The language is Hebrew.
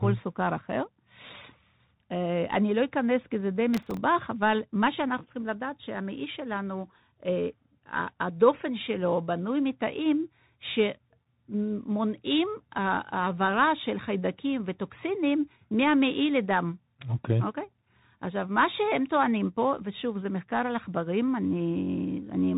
כל סוכר אחר? Uh, אני לא אכנס כי זה די מסובך, אבל מה שאנחנו צריכים לדעת שהמעי שלנו, uh, הדופן שלו בנוי מתאים שמונעים העברה של חיידקים וטוקסינים מהמעי לדם. אוקיי. Okay. אוקיי? Okay? עכשיו, מה שהם טוענים פה, ושוב, זה מחקר על עכברים, אני, אני